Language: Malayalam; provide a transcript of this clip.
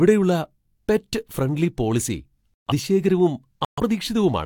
ഇവിടെയുള്ള പെറ്റ് ഫ്രണ്ട്ലി പോളിസി അതിശയകരവും അപ്രതീക്ഷിതവുമാണ്!